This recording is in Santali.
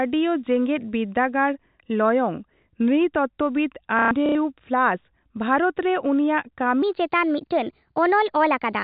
ᱯᱟᱨᱰᱤᱣ ᱡᱮᱜᱮᱫ ᱵᱤᱨᱫᱟᱹᱜᱟᱲ ᱞᱚᱭᱚᱝ ᱱᱨᱤᱛᱚᱛᱵᱵᱤᱫ ᱟᱱᱰᱮᱨᱩ ᱯᱷᱞᱟᱥ ᱵᱷᱟᱨᱚᱛ ᱨᱮ ᱩᱱᱤᱭᱟᱜ ᱠᱟᱹᱢᱤ ᱪᱮᱛᱟᱱ ᱢᱤᱫᱴᱟᱝ ᱚᱱᱚᱞ ᱚᱞ ᱟᱠᱟᱫᱟ᱾